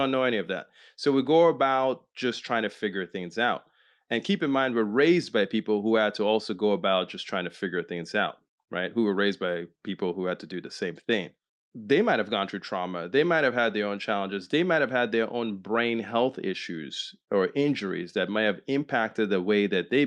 don't know any of that. So we go about just trying to figure things out. And keep in mind, we're raised by people who had to also go about just trying to figure things out, right? Who were raised by people who had to do the same thing. They might have gone through trauma. They might have had their own challenges. They might have had their own brain health issues or injuries that might have impacted the way that they